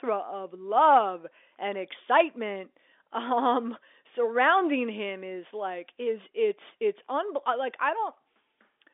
of love and excitement um surrounding him is like is it's it's un like I don't